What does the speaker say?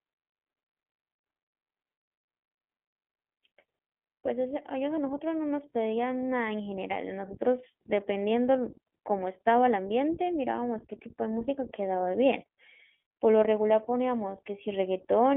pues eso- a ellos a nosotros no nos pedían nada en general, nosotros dependiendo cómo estaba el ambiente, mirábamos qué tipo de música quedaba bien. Por lo regular poníamos que si reggaetón